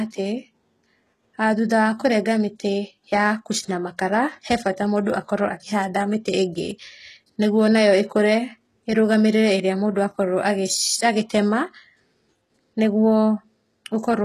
atĩ, thũtha wa kũrenga mĩtĩ ya gũcina makara he bata mũndũ akorwo akĩhanda mĩtĩ ĩngĩ, nĩguo nayo ĩkũre ĩrũgamĩrĩre ĩrĩa mũndũ akorwo agĩtema, nĩguo gũkorwo